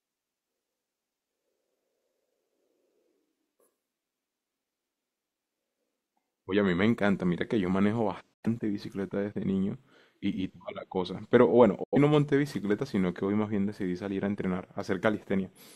Oye, a mí me encanta, mira que yo manejo bastante bicicleta desde niño y, y toda la cosa. Pero bueno, no monté bicicleta, sino que hoy más bien decidí salir a entrenar, a hacer calistenia,